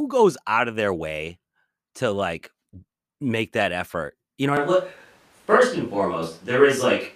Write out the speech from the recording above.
goes out of their way to like make that effort? You know, what? first and foremost, there is like